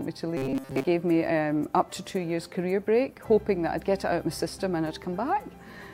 me to leave. They gave me um, up to two years career break hoping that I'd get it out of my system and I'd come back.